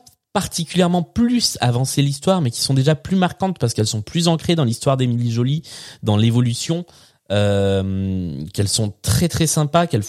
particulièrement plus avancées l'histoire, mais qui sont déjà plus marquantes parce qu'elles sont plus ancrées dans l'histoire d'Émilie Jolie, dans l'évolution, euh, qu'elles sont très très sympas, qu'elles